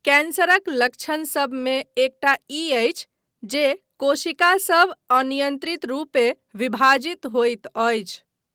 कैंसरक लक्षण सभमे एकटा ई अछि जे कोशिका सभ अनियन्त्रित रूपे विभाजित होइत अछि।